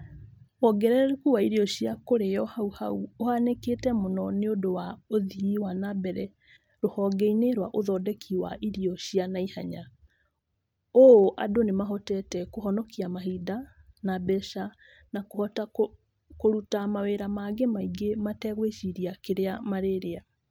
Wongerereku wa irio cia kũrĩo hau hau ũhanĩkĩte mũno nĩ ũndũ wa ũthii wa nambere rũhonge-inĩ rwa ũthondeki wa irio cia naihenya. Ũũ andũ nĩmahotete kũhonokia mahinda na mbeca, na kũhota kũruta mawĩra maingĩ metegũĩciria kĩrĩa marĩrĩa.